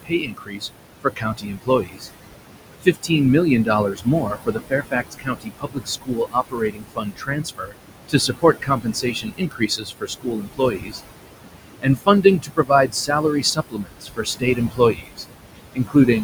pay increase for county employees, $15 million more for the Fairfax County Public School Operating Fund transfer to support compensation increases for school employees, and funding to provide salary supplements for state employees, including